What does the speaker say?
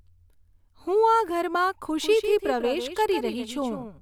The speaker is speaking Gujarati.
હું આ ઘરમાં ખુશીથી પ્રવેશ કરી રહી છું.